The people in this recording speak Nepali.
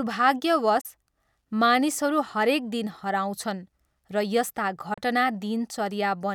दुर्भाग्यवश, मानिसहरू हरेक दिन हराउँछन् र यस्ता घटना दिनचर्या